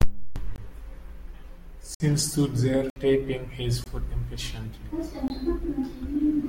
Sean stood there tapping his foot impatiently.